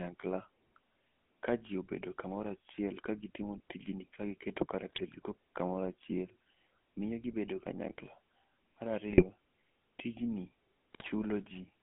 kanyakla. Ka ji obedo kamorachiel ka gitimo tijni ka giketo karatesego kamorachiel miyo gibedo kanyakla. Marariyo, tijni chulo ji